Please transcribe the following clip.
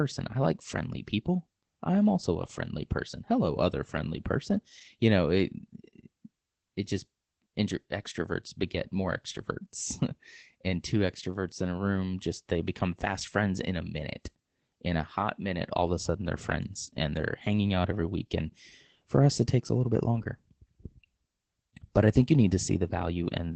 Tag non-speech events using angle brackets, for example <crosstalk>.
person. I like friendly people. I am also a friendly person. Hello, other friendly person. You know, it it just intro, extroverts beget more extroverts, <laughs> and two extroverts in a room just they become fast friends in a minute. In a hot minute, all of a sudden they're friends and they're hanging out every week. And for us, it takes a little bit longer. But I think you need to see the value and